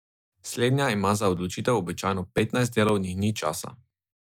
Slednja ima za odločitev običajno petnajst delovnih dni časa.